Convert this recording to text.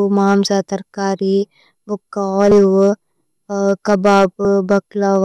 മാമ്സ, തര്കരി വുക്ക ഓലിവു കബബു। ബക്ലവ